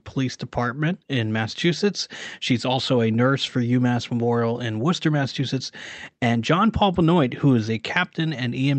Police Department in Massachusetts. She's also a nurse for UMass Memorial in Worcester, Massachusetts, and John Paul Benoit, who is a captain and